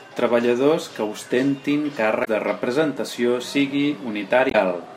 Treballadors que ostentin càrrecs de representació, sigui unitària sindical.